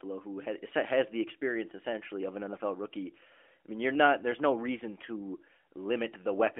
who has the experience essentially of an NFL rookie, I mean, you're not. There's no reason to limit the weapons